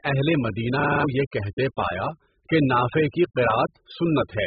اہلِ مدینہ کو یہ کہتے پایا کہ نافع کی قراءت سنت ہے۔